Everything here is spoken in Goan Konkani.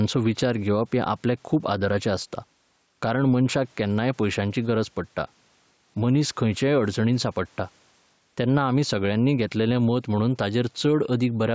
विचार घेवप हें आपल्याक खूब आदाराचें आसता. कारण मनशाक केन्नाय पयशांची गरज पडटा. मनीस खंयचेय अडचणींत सांपडटा. तेन्ना आमी सगळ्यांनी घेतलेलें मत म्हुणून ताचेर चड अदीक बऱ्या